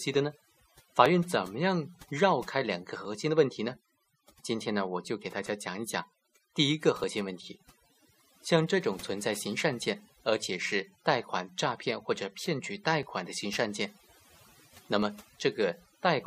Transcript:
析的呢？法院怎么样绕开两个核心的问题呢？今天呢，我就给大家讲一讲第一个核心问题：像这种存在刑事案件，而且是贷款诈骗或者骗取贷款的刑事案件，那么这个贷